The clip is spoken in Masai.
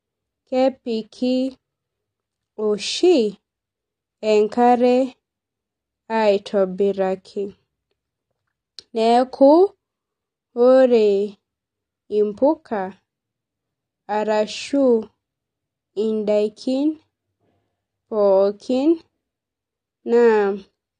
kepiki oshi enkare aitobiraki neaku ore impuka arashu indakin pooki na